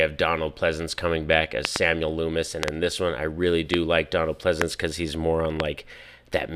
have Donald Pleasence coming back as Samuel Loomis, and in this one, I really do like Donald Pleasence because he's more on like that